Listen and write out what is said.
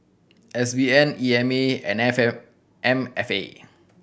S B N E M A and F M M F A